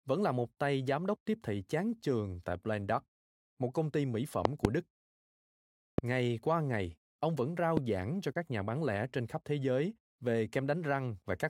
vẫn là một tay giám đốc tiếp thị chán trường tại Blenduck, một công ty mỹ phẩm của Đức. Ngày qua ngày, ông vẫn rao giảng cho các nhà bán lẻ trên khắp thế giới về kem đánh răng và các